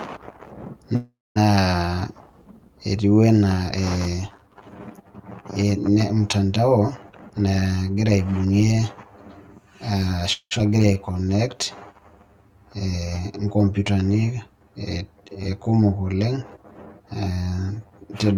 naa etiu enaa mtandao naaigira aibung'ie ashu magira aikonnekt eeh inkompyutani kumok oleng' eh tedunia